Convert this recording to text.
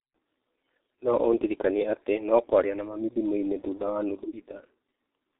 No ũndirikanie atĩ no kwaria na mami thimũ-inĩ thutha wa nuthu ithaa.